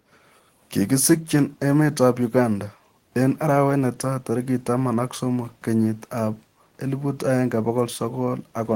Kikisikchinii emet ap uganda , eng' arawet netai, tarik taman ak somok, kenyiit 1959